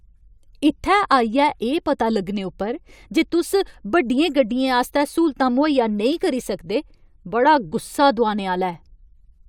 इत्थै आइयै एह् पता लग्गने उप्पर जे तुस बड्डियें गड्डियें आस्तै स्हूलतां मुहैया नेईं करी सकदे, बड़ा गुस्सा दोआने आह्‌ला ऐ।